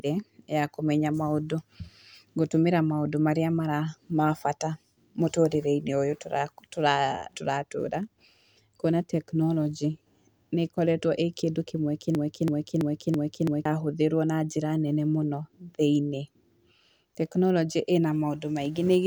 ya kũmenya maũndũ, gũtũmĩra maũndũ marĩa mara bata mũtũrĩre-inĩ ũyũ tũra tũratũra, kuona tekinoronjĩ nĩ ĩkoretwo ĩ kĩndũ kĩmwe kĩnene kĩrahũthĩrwo na njĩra nene mũno thĩinĩ. Tekinoronjĩ ĩna maũndũ maingĩ nĩĩgĩte